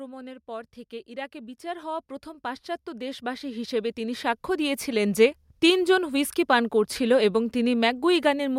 আক্রমণের পর থেকে ইরাকে বিচার হওয়া প্রথম পাশ্চাত্যদেশবাসী হিসেবে তিনি সাক্ষ্য দিয়েছিলেন যে, তিনজন হুইস্কি পান করছিল এবং তিনি ম্যাকগুইগানের